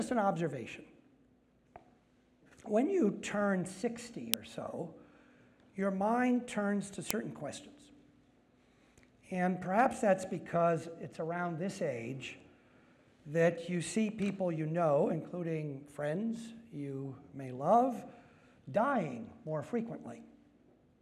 just an observation. When you turn 60 or so, your mind turns to certain questions. And perhaps that's because it's around this age that you see people you know, including friends you may love dying more frequently.